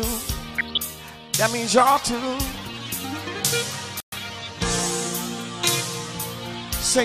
new. That means y'all too. say